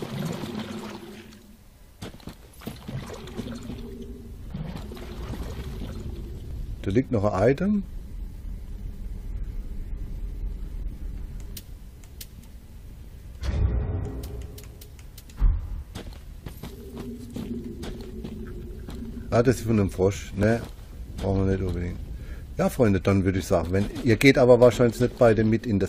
Da liegt noch ein Item. Ja, ah, das ist von einem Frosch. Ne, brauchen wir nicht unbedingt. Ja, Freunde, dann würde ich sagen, wenn ihr geht aber wahrscheinlich nicht beide mit in das